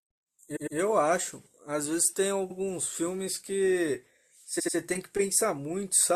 Eu acho. Às vezes tem alguns filmes que você tem que pensar muito,